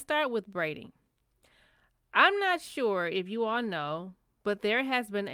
start with braiding. I'm not sure if you all know, but there has been